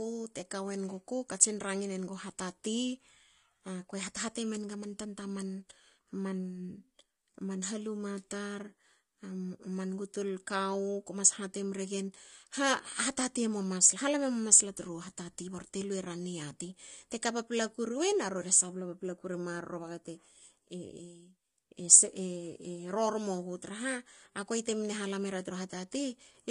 te ka wenguku. katsin rangin engu hatati. Akue hat- hati menga man tanta aman man haluma tar man gutul kawu. ko mas hati mregen hatati emua masla. lala mema masla tru hatati barte lu era niati. Te ka paplaku ruin a rore sabla paplaku rui marro baga te rormo gu traha a kuei te mne hala mera tru hatati.